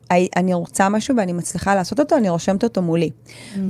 אני רוצה משהו ואני מצליחה לעשות אותו, אני רושמת אותו מולי. Mm.